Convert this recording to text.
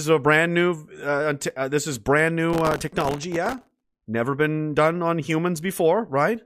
is a brand new. Uh, t- uh, this is brand new uh, technology. Yeah, never been done on humans before, right?